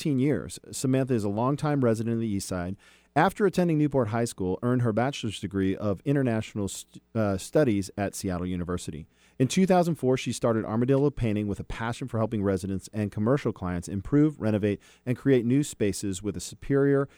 years. Samantha is a longtime resident of the East Side. After attending Newport High School, earned her bachelor's degree of international st- uh, studies at Seattle University. In 2004, she started Armadillo Painting with a passion for helping residents and commercial clients improve, renovate, and create new spaces with a superior